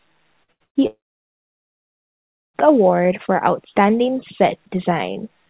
He Award for Outstanding Set Design.